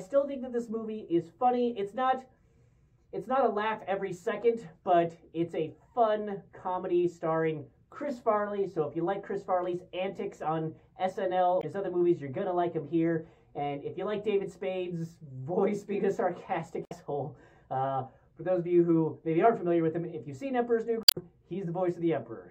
still think that this movie is funny. It's not it's not a laugh every second, but it's a fun comedy starring Chris Farley. So if you like Chris Farley's antics on SNL his other movies, you're going to like him here. And if you like David Spade's voice being a sarcastic asshole, uh, for those of you who maybe aren't familiar with him, if you've seen Emperor's New he's the voice of the Emperor.